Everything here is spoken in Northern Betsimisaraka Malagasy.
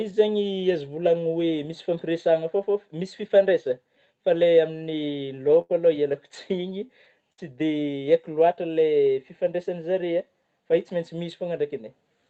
izy zeigny, azo vôlagna oe misy fifampiresahana fô fô misy fifandraisagna. Fa ilay amin'ilay lôko alôha ialako tsiny tsy dia aiko lôatra ilay fifandraisagny zare fa io tsy maintsy misy fôagna ndraikany.